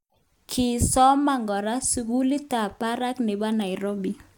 Kii somane kora, sugulit ab barak nebo Nairobi